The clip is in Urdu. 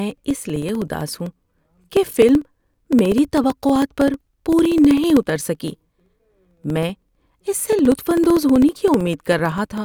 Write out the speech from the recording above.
میں اس لیے اداس ہوں کہ فلم میری توقعات پر پوری نہیں اتر سکی۔ میں اس سے لطف اندوز ہونے کی امید کر رہا تھا۔